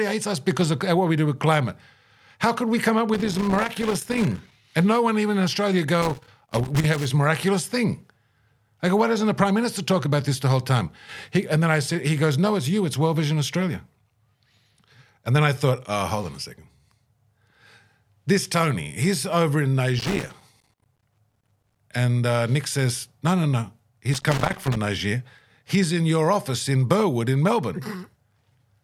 hates us because of what we do with climate. How could we come up with this miraculous thing? And no one even in Australia go, oh, We have this miraculous thing. I go, Why doesn't the Prime Minister talk about this the whole time? He, and then I said, He goes, No, it's you. It's World Vision Australia. And then I thought, Oh, hold on a second. This Tony, he's over in Nigeria and uh, Nick says, No, no, no. He's come back from Niger. He's in your office in Burwood in Melbourne.